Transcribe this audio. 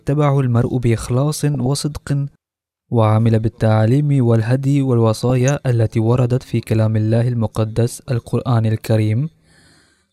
اتبعه المرء بإخلاص وصدق وعمل بالتعاليم والهدي والوصايا التي وردت في كلام الله المقدس القرآن الكريم